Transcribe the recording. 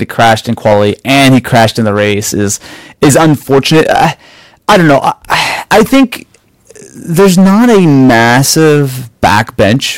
he crashed in quali and he crashed in the race is is unfortunate. I, I don't know. I, I think there's not a massive backbench